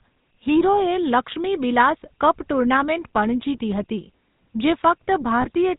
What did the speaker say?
હીરોએ Lakshmibilas cup tournament પણ જીતી હતી, જે ફક્ત ભારતીય